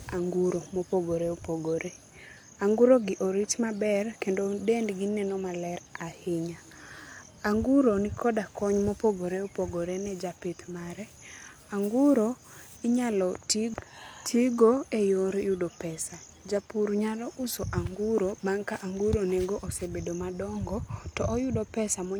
anguro mopogore opogore, angurogi orit maber kendo dendgi neno maler ahinya. Anguro ni koda kony mopogore opogore ne japith mare. Anguro inyalo tigo e yor yudo pesa, japur nyalo uso anguro bang' ka anguro ne go osebedo madongo, to oyudo pesa